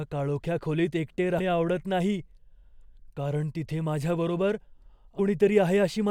काळोख्या खोलीत एकटे राहणे आवडत नाही, कारण तिथे माझ्याबरोबर कुणीतरी आहे अशी